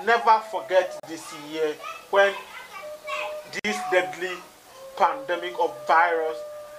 never forget this year when this deadly pandemic of virus